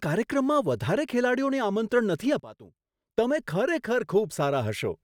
કાર્યક્રમમાં વધારે ખેલાડીઓને આમંત્રણ નથી અપાતું. તમે ખરેખર ખૂબ સારા હશો!